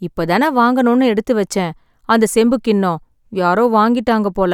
இப்ப தானே வாங்கணும்னு எடுத்து வச்சேன் அந்த செம்புக் கிண்ணம், யாரோ வாங்கிட்டாங்க போல.